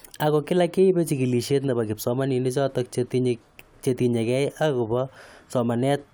Ako kila keibe chikilishet nebo kipsomaninik chotok chetinye kei ako bo somanet